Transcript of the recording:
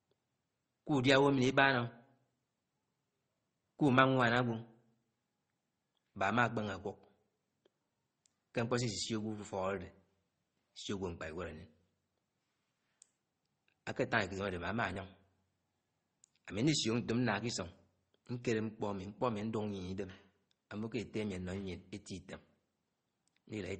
kùdiá ùmám né ìbáan, kú-ùmá nwán agwo, baák ama àkpéné àkúk ké mkpõ sisi-isio agwo ké ufók adédẽ, sió agwó mkpád anwód ènén. Aketang ìtẽm adẽ àmá, àmànyúng. Amí nísiók ntoóm nñaá ké ìsóng nkélé mkpo ami mkpó ámi adúa nyién ìdém am̃ì mmó ké etté ami ànó nyièn etí ìtém, nben